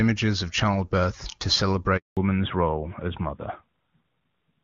images of childbirth to celebrate woman's role as mother.